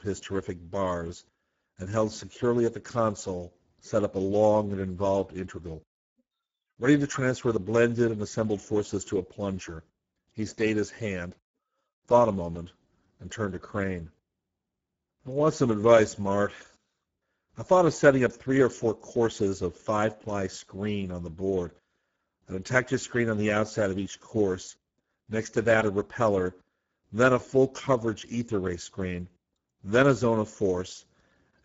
his terrific bars and held securely at the console, set up a long and involved integral. Ready to transfer the blended and assembled forces to a plunger, he stayed his hand thought a moment, and turned to Crane. I want some advice, Mart. I thought of setting up three or four courses of five ply screen on the board. An attacker screen on the outside of each course, next to that a repeller, then a full coverage ether ray screen, then a zone of force,